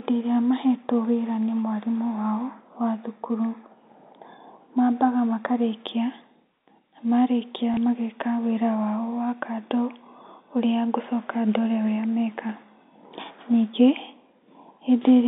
ĩrĩa mahetwo wĩra nĩ mwarimũ wao wa thukuru. Mambaga makarĩkia, marĩkia mageka wĩra wao wa kando ũrĩa ngũcoka ndore ũrĩa meka. Nyingĩ, hĩnĩ